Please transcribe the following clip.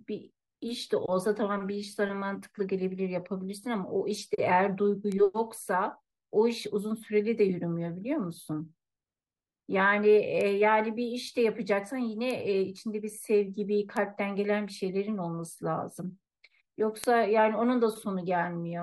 bir iş de olsa tamam bir iş sana mantıklı gelebilir yapabilirsin ama o işte eğer duygu yoksa o iş uzun süreli de yürümüyor biliyor musun? Yani e, yani bir iş de yapacaksan yine e, içinde bir sevgi, bir kalpten gelen bir şeylerin olması lazım. Yoksa yani onun da sonu gelmiyor.